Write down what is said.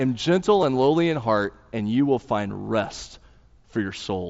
am gentle and lowly in heart, and you will find rest for your souls.